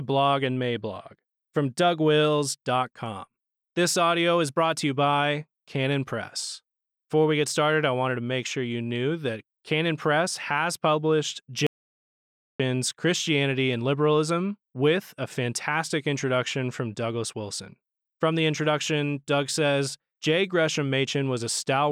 Blog and Mablog from DougWils.com. This audio is brought to you by Canon Press. Before we get started, I wanted to make sure you knew that Canon Press has published J. Machen's Christianity and Liberalism with a fantastic introduction from Douglas Wilson. From the introduction, Doug says J. Gresham Machen was a stalwart